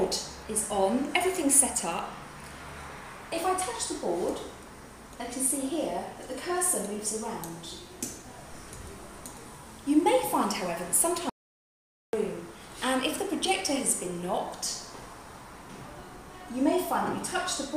is on, everything's set up. If I touch the board, I can see here that the cursor moves around. You may find, however, that sometimes room and if the projector has been knocked, you may find that you touch the